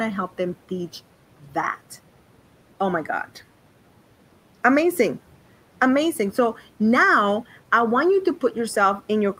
i help them teach that oh my god amazing amazing so now i want you to put yourself in your